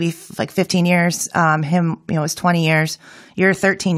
f- like 15 years. Um, him, you know, it was 20 years. You're 13